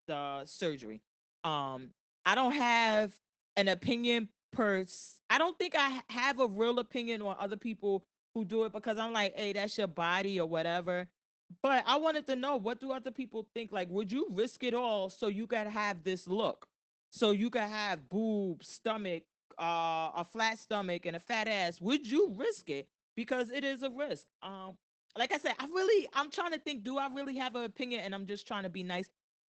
the surgery. Um, I don't have an opinion per. I don't think I have a real opinion on other people who do it because I'm like, hey, that's your body or whatever. But I wanted to know what do other people think? Like, would you risk it all so you could have this look? So you could have boob, stomach, uh, a flat stomach, and a fat ass. Would you risk it? Because it is a risk. Um, like I said, I really, I'm trying to think, do I really have an opinion? And I'm just trying to be nice,